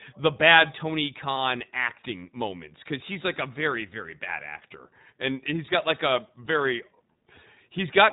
the bad Tony Khan acting moments because he's like a very, very bad actor. And he's got like a very he's got